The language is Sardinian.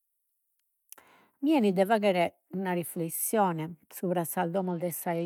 Mi 'enit de faghere una riflessione supra sas domos de sa